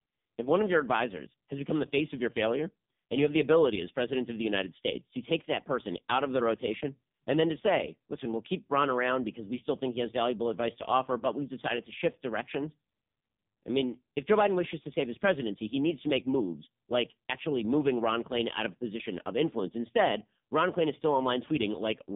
If one of your advisors has become the face of your failure, and you have the ability as president of the United States to take that person out of the rotation and then to say, listen, we'll keep Ron around because we still think he has valuable advice to offer, but we've decided to shift directions. I mean, if Joe Biden wishes to save his presidency, he needs to make moves like actually moving Ron Klain out of a position of influence. Instead, Ron Klain is still online tweeting like